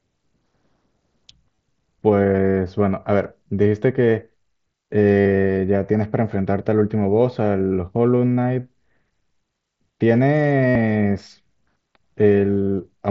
pues bueno, a ver, dijiste que eh, ya tienes para enfrentarte al último boss, al Hollow Knight. Tienes el